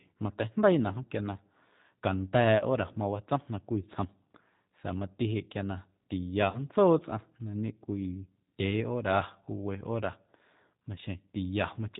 mateijndeiinaꞌ jom quia na canda̱a̱ hora mawatsom na cwii tsjom sa̱a̱ mati jeꞌ quia na tiya nntsoo tsꞌaⁿ na ñecwii ndyee hora cwiiwe hora maxjeⁿ tiya